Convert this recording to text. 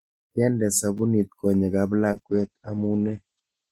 Kende sabunit konyekab lakwet amune?